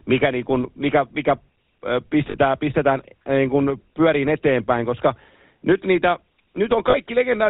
mikä, niinku, mikä, mikä pistetään, pistetään niinku pyöriin eteenpäin, koska nyt niitä, nyt on kaikki legendaariset